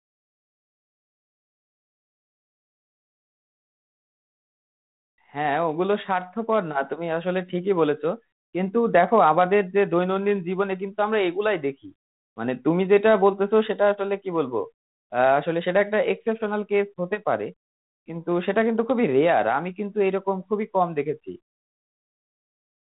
হ্যাঁ ওগুলো স্বার্থপর না তুমি আসলে ঠিকই বলেছো কিন্তু দেখো আমাদের যে দৈনন্দিন জীবনে কিন্তু আমরা এগুলাই দেখি মানে তুমি যেটা বলতেছো সেটা আসলে কি বলবো আহ, আসলে সেটা একটা এক্সেপশনাল কেস হতে পারে কিন্তু সেটা কিন্তু খুবই রেয়ার আমি কিন্তু এরকম খুবই কম দেখেছি সবাই চায় যে তার